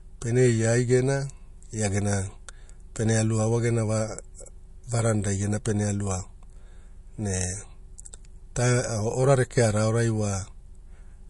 pene ia ai gena, ia gena pene aluao wa gena wa varandai gene pene alu ao ne ora rekeara aorai wa